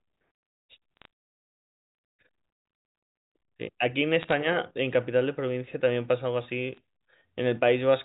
Sí. Aquí en España, en Capital de Provincia, también pasa algo así. En el País